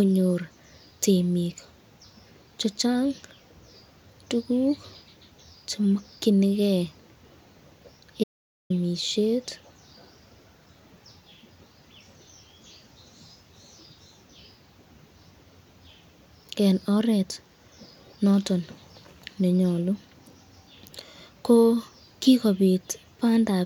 konyor temik chechang tukuk chemakyinike temisyet eng oret noton nenyalu, kikobit bandabtai